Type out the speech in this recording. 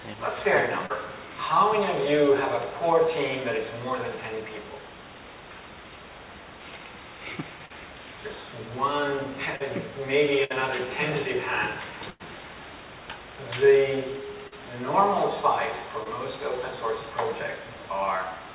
a fair number. How many of you have a core team that is more than 10 people? Just one, ten, maybe another tentative hand. The normal size for most open source projects are